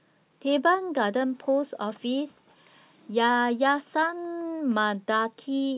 Teban Garden Post Office Yayasan Mendaki